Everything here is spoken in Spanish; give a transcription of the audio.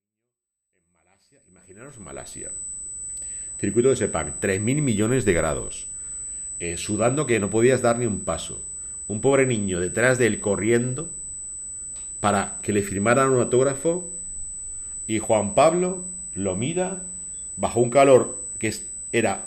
niño en Malasia. Imaginaros Malasia. Circuito de Sepang, 3.000 millones de grados. Eh, sudando que no podías dar ni un paso. Un pobre niño detrás de él corriendo para que le firmaran un autógrafo y Juan Pablo lo mira bajo un calor que era